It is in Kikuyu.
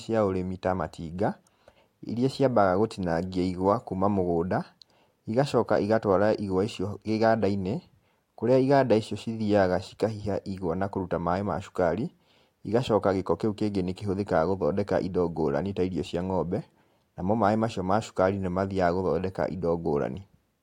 cia ũrĩmi ta matinga, iria ciambaga gũtinangia igwa kuma mũgũnda, igacoka igatwara igwa icio iganda-inĩ, kũrĩa iganda icio cithiaga cikahiha igwa na kũruta maĩ ma cukari, igacoka gĩko kĩu kĩngĩ nĩ kĩhũthĩkaga gũthondeka indo ngũrani ta irio cia ng'ombe, namo maĩ macio ma cukari nĩmo mathiaga gũthondeka indo ngũrani.